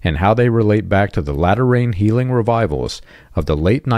and how they relate back to the latter rain healing revivals of the late